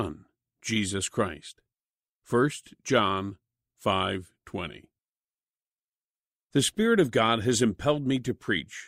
son, Jesus Christ. 1 John 5:20. The spirit of God has impelled me to preach